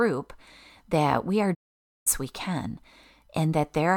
group, that we are best we can and that there